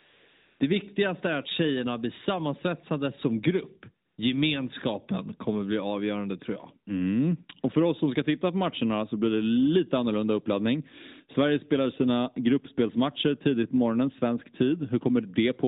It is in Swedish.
Det viktigaste är att tjejerna blir sammansvetsade som grupp gemenskapen kommer bli avgörande tror jag. Mm. Och för oss som ska titta på matcherna så blir det lite annorlunda uppladdning. Sverige spelar sina gruppspelsmatcher tidigt på morgonen, svensk tid. Hur kommer det